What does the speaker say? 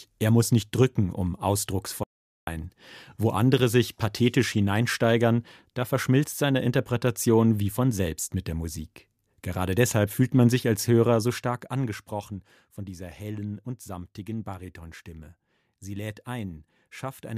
Er muss nicht drücken, um ausdrucksvoll sein. Wo andere sich pathetisch hineinsteigern, da verschmilzt seine Interpretation wie von selbst mit der Musik. Gerade deshalb fühlt man sich als Hörer so stark angesprochen von dieser hellen und samtigen Baritonstimme. Sie lädt ein, schafft einen